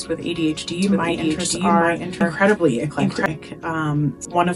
with ADHD, my interests are incredibly eclectic. Um, one of